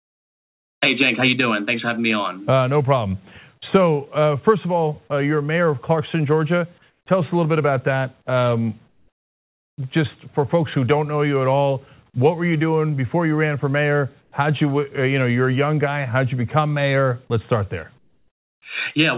Hey, Cenk. how you doing? Thanks for having me on. Uh, no problem. So, uh, first of all, uh, you're mayor of Clarkston, Georgia. Tell us a little bit about that. Um, just for folks who don't know you at all, what were you doing before you ran for mayor? How'd you, uh, you know, you're a young guy. How'd you become mayor? Let's start there. Yeah, well,